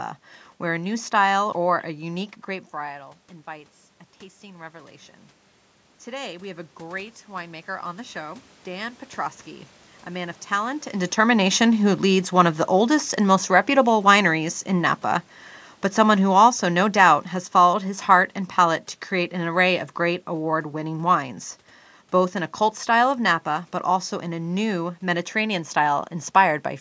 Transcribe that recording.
where a new style or a unique grape varietal invites a tasting revelation. Today, we have a great winemaker on the show, Dan Petroski, a man of talent and determination who leads one of the oldest and most reputable wineries in Napa, but someone who also, no doubt, has followed his heart and palate to create an array of great award winning wines, both in a cult style of Napa, but also in a new Mediterranean style inspired by